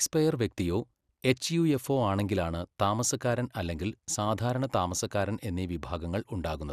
Taxpayer വ്യക്തിയോ എച്ച്.യു.എഫോ ആണെങ്കിലാണ് താമസക്കാരൻ അല്ലെങ്കിൽ സാധാരണ താമസക്കാരൻ എന്നീ വിഭാഗങ്ങൾ ഉണ്ടാകുന്നത്.